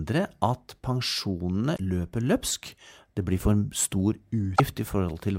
at pensjonene løper løpsk. Det blir for stor utgift i forhold til